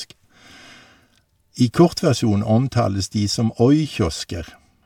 I kort versjon omtales de som oi-kiosker.